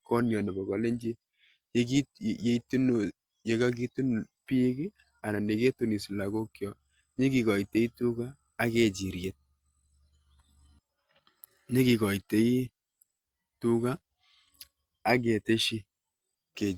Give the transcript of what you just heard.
konyo nepo kalenjin, yekakitun biik, anan yiketunis lagokcho nyikekoitoi tuga ak kechiryet, nyikekoitoi tuga aketeshi